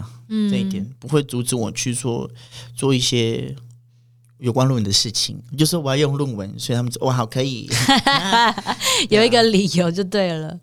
嗯，这一点不会阻止我去说做一些。有关论文的事情，就是我要用论文，所以他们说哇，好可以，有一个理由就对了。